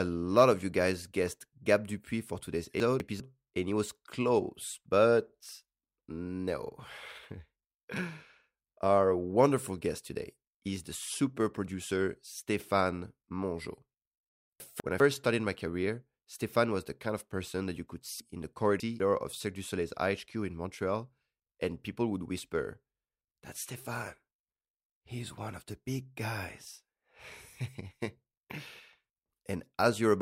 lot of you guys guessed Gab Dupuis for today's episode, and he was close, but no. Our wonderful guest today is the super producer Stéphane Mongeau. When I first started my career, Stéphane was the kind of person that you could see in the corridor of Cirque du Soleil's HQ in Montreal, and people would whisper, that's Stéphane. He's one of the big guys. and as you're